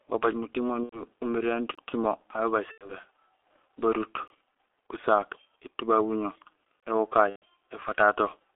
Babaj muting ma umiré éni uting mo aw bébaj barut, gusaak, étubabuño, éwokay, éfatato.